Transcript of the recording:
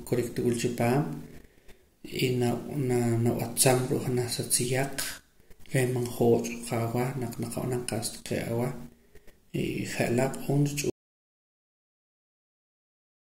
kurik ta wul chipaam y naa na nab'atzam ruu' janaj sa tziyaq reh man jooch'wa qa awah naq naqab'anam qa's taqee' awah y je'laa q'uun rich'uuwqa are'